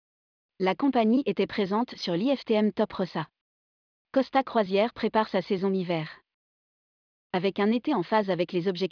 La compagnie était présente sur l'IFTM Top Rossa. Costa Croisière prépare sa saison hiver. Avec un été en phase avec les